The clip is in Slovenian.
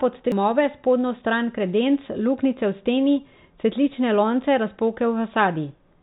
podstrešje, tramove, spodnjo stran kredenc, luknjice v steni, cvetlične lonce, razpoke v fasadi.